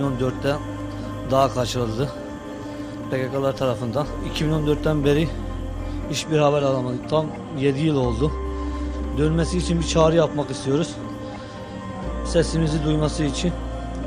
2014'te daha kaçırıldı. PKK'lar tarafından. 2014'ten beri hiçbir haber alamadık. Tam 7 yıl oldu. Dönmesi için bir çağrı yapmak istiyoruz. Sesimizi duyması için